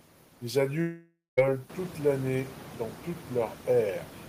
Les adultes volent toute l'année dans toute leur aire.